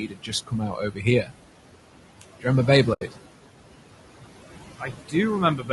had just come out over here. Do you remember Beyblade? I do remember